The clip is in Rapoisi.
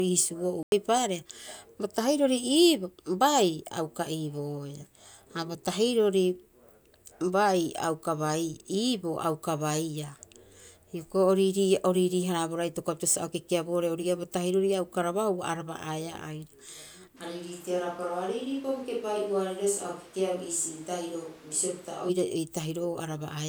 hisu'o'uu. Eipaareha bo tahirori bai a uka baiia. Hioko'i o riiharaboro itokopapita sa o kekeabo ori ii'oa bo tahirori a rabahua arab aeaa ara'aea aira. A riirii terapa arii'aupa roga'a bo kepaiuaarei sa o kekeau iisii tahiro bisio pita ei tahiro'oo a raba'aea